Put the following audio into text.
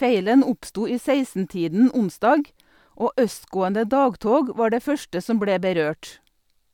Feilen oppsto i 16-tiden onsdag, og østgående dagtog var det første som ble berørt.